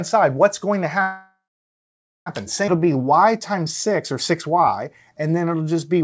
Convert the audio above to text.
side, what's going to happen? Same It'll be y times 6, or 6y, and then it'll just be